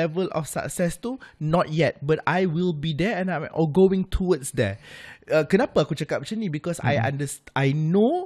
level of success, too, not yet, but I will be there and I'm right or going towards there uh, kenapa aku cakap macam ni because mm-hmm. i understand i know